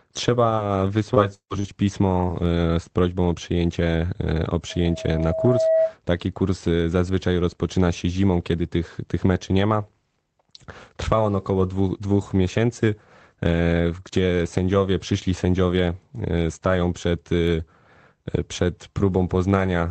Trzeba wysłać, złożyć pismo e, z prośbą o przyjęcie, e, o przyjęcie na kurs. Taki kurs zazwyczaj rozpoczyna się zimą, kiedy tych, tych meczy nie ma. Trwa on około dwóch, dwóch miesięcy. E, gdzie sędziowie, przyszli sędziowie e, stają przed, e, przed próbą poznania